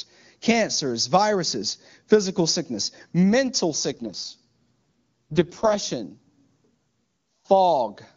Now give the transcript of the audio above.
cancers, viruses, physical sickness, mental sickness, depression, fog,